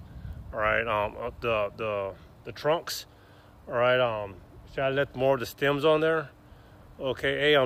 All right. Um, uh, the the the trunks. All right. Um, should I let more of the stems on there? Okay. Hey, um,